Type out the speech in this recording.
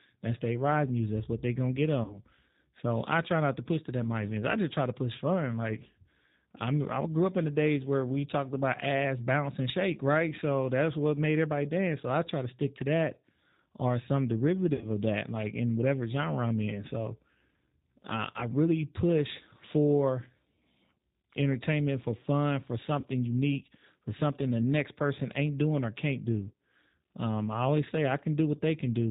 that's their ride music. That's what they gonna get on. So I try not to push to that my events. I just try to push fun. Like I'm, I grew up in the days where we talked about ass bounce and shake, right? So that's what made everybody dance. So I try to stick to that or some derivative of that, like in whatever genre I'm in. So uh, I really push for entertainment, for fun, for something unique, for something the next person ain't doing or can't do. Um, I always say I can do what they can do,